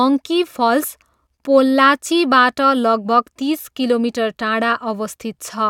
Monkey falls पोल्लाचीबाट लगभग तिस किलोमिटर टाढा अवस्थित छ।